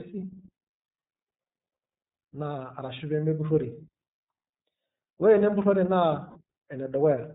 ing'uesin, na arashu pemepurrori. Ore enapurrore naa enedukuya,